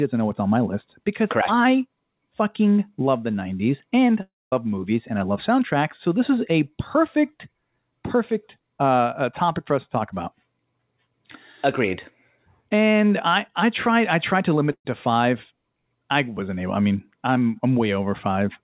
doesn't know what's on my list because Correct. I fucking love the 90s and love movies and I love soundtracks. So this is a perfect, perfect uh, topic for us to talk about. Agreed. And I, I tried, I tried to limit it to five. I wasn't able. I mean, I'm, I'm way over five,